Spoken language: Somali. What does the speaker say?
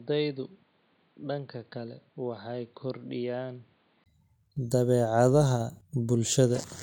Ardeydu, dhanka kale waxay kordhiyaan dabeecadaha bulshada.